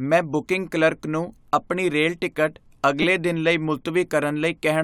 ਮੈਂ booking clerk ਨੂੰ ਆਪਣੀ ਰੇਲ ਟਿਕਟ ਅਗਲੇ ਦਿਨ ਲਈ ਮੁਲਤਵੀ ਕਰਨ ਲਈ ਕਹਿਣ